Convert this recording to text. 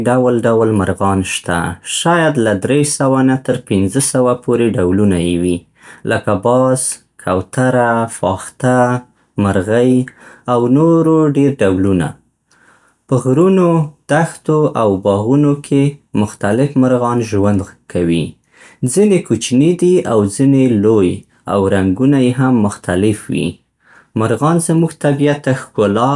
ډول ډول مرغان شته. شاید له درې سوه نه تر پنځه سوه پورې ډولونه يې وي. لکه باز، کوتره، فاخته، مرغۍ، او نورو ډېر ډولونه. په غرونو، دښتو، او باغونو کې مختلف مرغان ژوند کوي. ځینې کوچني دي او ځینې لوی، او رنګونه یې هم مختلف وي. مرغان زموږ طبیعت ته ښکلا